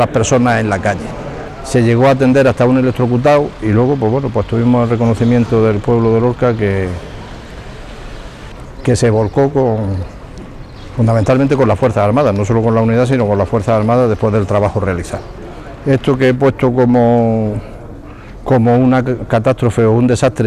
las personas en la calle. Se llegó a atender hasta un electrocutado y luego, pues bueno, pues tuvimos el reconocimiento del pueblo de Lorca que, que se volcó con, fundamentalmente con las Fuerzas Armadas, no solo con la unidad, sino con las Fuerzas Armadas después del trabajo realizado. Esto que he puesto como como una catástrofe o un desastre